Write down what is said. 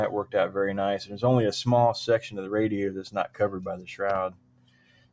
that worked out very nice. And there's only a small section of the radiator that's not covered by the shroud.